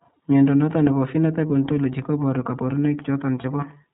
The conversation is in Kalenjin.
Mnyondo noton nebo Phenotype Ontology koboru kabarunaik choton chebo